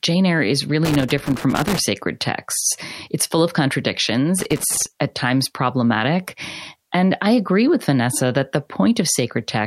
Jane Eyre is really no different from other sacred texts. It's full of contradictions, it's at times problematic. And I agree with Vanessa that the point of sacred